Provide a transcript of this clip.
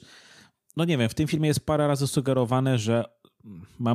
no nie wiem, w tym filmie jest parę razy sugerowane, że mamy